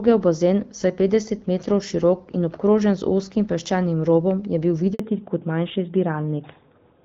bazen, vsaj petdeset metrov širok in obkrožen z ozkim peščenim robom, je bil videti kot manjši zbiralnik.